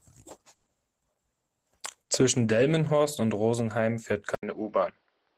Zwischen Delmenhorst und Rosenheim fährt keine U-Bahn